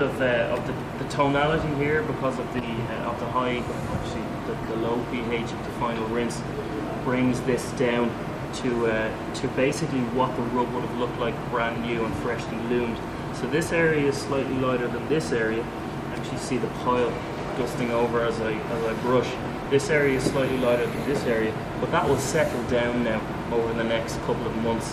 of the uh, of the, the tonality here because of the uh, of the high actually the, the, low pH of the final rinse brings this down to uh, to basically what the rug would have looked like brand new and freshly loomed. So this area is slightly lighter than this area. Actually see the pile dusting over as I as I brush. This area is slightly lighter than this area, but that will settle down now over the next couple of months.